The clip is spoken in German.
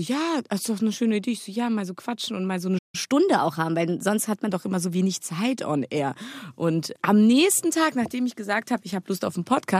ja, das ist doch eine schöne Idee. Ich so, ja, mal so quatschen und mal so eine Stunde auch haben, weil sonst hat man doch immer so wenig Zeit on air. Und am nächsten Tag, nachdem ich gesagt habe, ich habe Lust auf einen Podcast,